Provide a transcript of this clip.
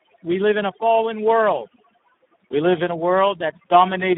we live in a fallen world. We live in a world that's dominated